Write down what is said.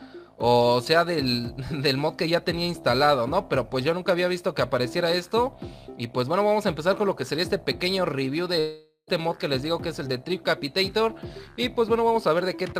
o sea del, mod que ya tenía instalado, ¿no? Pero pues yo nunca había visto que apareciera esto. Y pues bueno, vamos a empezar con lo que sería este pequeño review de, este mod que les digo que es el de Capitator Y pues bueno, vamos a ver de qué